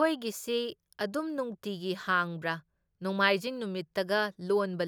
ꯃꯈꯣꯏꯒꯤꯁꯤ ꯑꯗꯨꯝ ꯅꯨꯡꯇꯤꯒꯤ ꯍꯥꯡꯕ꯭ꯔꯥ? ꯅꯣꯡꯃꯥꯏꯖꯤꯡ ꯅꯨꯃꯤꯠꯇꯒ ꯂꯣꯟꯕ